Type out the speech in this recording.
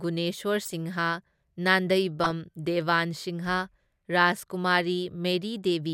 Guneshor Singh, Nandeibam Deban Singh, Raskumari Meri Devi